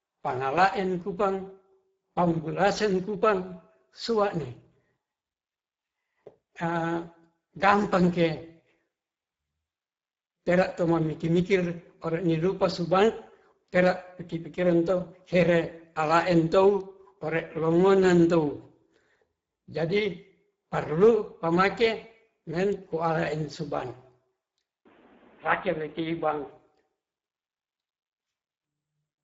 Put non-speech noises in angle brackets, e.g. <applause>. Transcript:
pangalaen kupang panggulasen kupang sua'ne <hesitation> gampang ke terama mikir-mikir ore ni rupa soba tera piki-pikiran to here alaentou ore laungunan to jadi parru pamake ngen koala insuban rakele ti bank